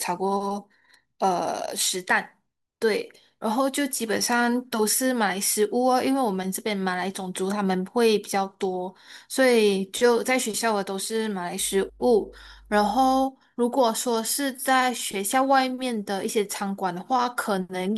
超过呃十档。对，然后就基本上都是马来食物哦，因为我们这边马来种族他们会比较多，所以就在学校的都是马来食物。然后如果说是在学校外面的一些餐馆的话，可能